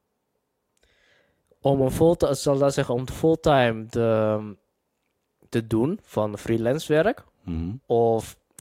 Om een fulltime, zal dat zeggen, om fulltime te, te doen van freelance werk mhm. of